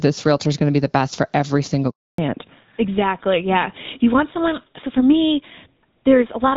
this realtor is going to be the best for every single client. Exactly. Yeah. You want someone so for me, there's a lot